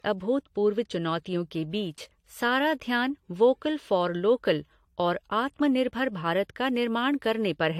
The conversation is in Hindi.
अभूतपूर्व चुनौतियों के बीच सारा ध्यान वोकल फ़ॉर लोकल और आत्मनिर्भर भारत का निर्माण करने पर